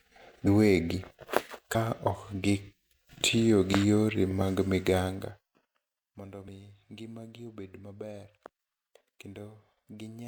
giwegi, okgitiyo gi yore mag miganga, mondomi ngimagi obed maber, kendo ginyal